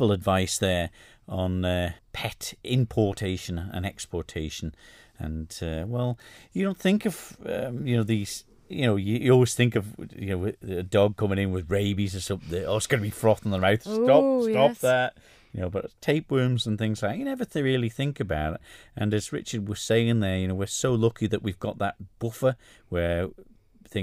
advice there on uh, pet importation and exportation. And uh, well, you don't think of um, you know these. You know, you, you, always think of you know a dog coming in with rabies or something. Oh, it's going to be froth in the mouth. Stop, Ooh, stop yes. that you know, but tapeworms and things like that, you never really think about it. And as Richard was saying there, you know, we're so lucky that we've got that buffer where things